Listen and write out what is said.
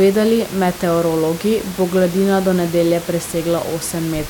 napovedali meteorologi, bo gladina do nedelje presegla osem